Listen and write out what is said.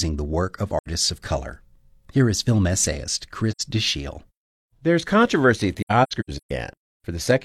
the work of artists of color. Here is film essayist Chris DeShiel. There's controversy at the Oscars again. For the second